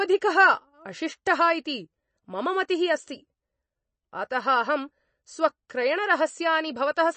बह्वधिकः अशिष्टः इति मम मतिः अस्ति, अतः अहं स्वक्रयणरहस्यानि भवतः